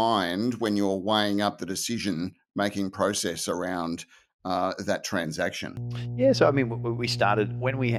mind when you're weighing up the decision making process around uh, that transaction? Yeah, so I mean, we started when we